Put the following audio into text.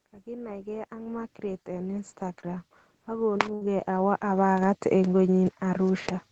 kaginaikee ak Margreth en instagram agonugee awa apagat en konyin Arusha